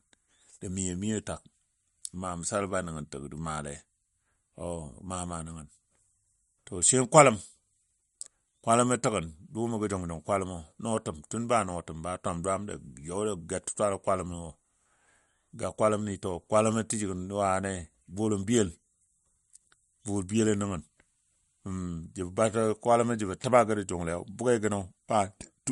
Jə miyo miyo tak maam salba nəngən tak də maale ɔ maa mama nəngən. To sai kwaləm, kwaləmɔ təgən dʊʊmɔ gɔ jung jung kwaləmɔ nɔɔtəmba, tunba nɔɔtəm ba twam dwaam yɔ da gatə kwaləm wo. Ga kwaləmni to kwaləmɔ təji wane bʊlʊm biyel, bʊl biyelo nəngən jəbɔ batagɔ kwaləmɔ jəbɔ təbagɔ jə jʊnglei bʊge gənɔ wane